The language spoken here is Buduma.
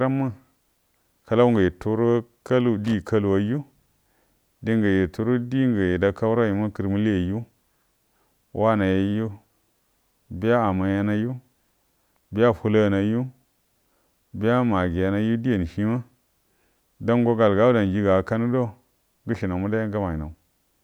ngəramma kəlau ngə yuturə kalu di kaluwaiju din gə yuturu dingə idakaurəima kəlməri yeyiju wanai yeyiju biya amai yenaiju biya fulo naiju biya magiyenaiju diyanshima dango gal gaasa dan jiga akanə gudo gəshihan mudai nga gəmainau